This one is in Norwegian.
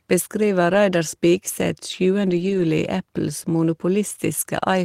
beskriver Reidar Spigseth 7. juli Apples monopolistiske